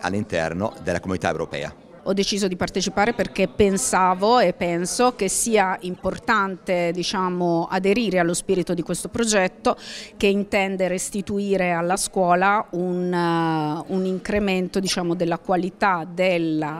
all'interno della comunità europea ho deciso di partecipare perché pensavo e penso che sia importante diciamo, aderire allo spirito di questo progetto che intende restituire alla scuola un, uh, un incremento diciamo, della qualità